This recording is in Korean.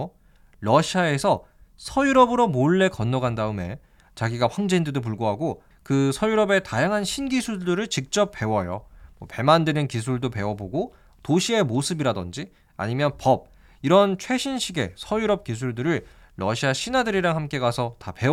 러시아에서 서유럽으로 몰래 건너간 다음에 자기가 황제인데도 불구하고 그 서유럽의 다양한 신기술들을 직접 배워요. 뭐 배 만드는 기술도 배워보고 도시의 모습이라든지 아니면 법 이런 최신식의 서유럽 기술들을 러시아 신하들이랑 함께 가서 다